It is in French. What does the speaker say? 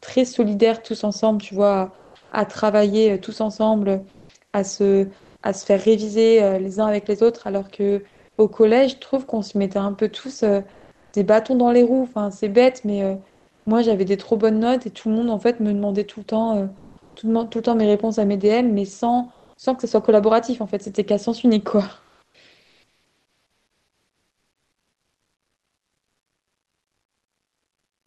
très solidaires tous ensemble, tu vois, à, à travailler euh, tous ensemble, à se, à se faire réviser euh, les uns avec les autres, alors que au collège, je trouve qu'on se mettait un peu tous euh, des bâtons dans les roues. Enfin, c'est bête, mais euh, moi j'avais des trop bonnes notes et tout le monde en fait me demandait tout le temps, euh, tout, le monde- tout le temps mes réponses à mes DM, mais sans, sans que ce soit collaboratif en fait, c'était qu'à sens unique quoi.